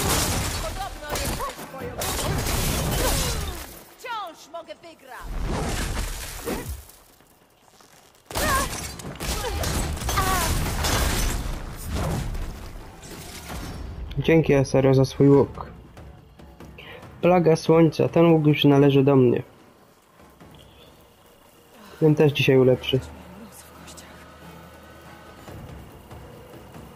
Dzięki Asero za swój łuk. Plaga słońca, ten łuk już należy do mnie. Ten też dzisiaj ulepszy.